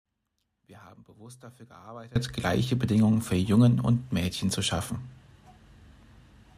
gleiche Bedingungen für Jungen und Mädchen zu schaffen.